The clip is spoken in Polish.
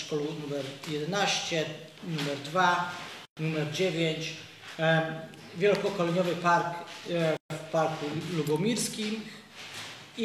przedszkolu numer 11, numer 2, numer 9, e, wielopokoleniowy park w Parku Lubomirskim